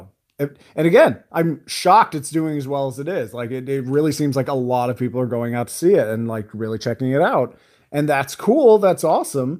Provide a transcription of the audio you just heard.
It, and again, I'm shocked it's doing as well as it is. Like it, it really seems like a lot of people are going out to see it and like really checking it out. And that's cool. That's awesome.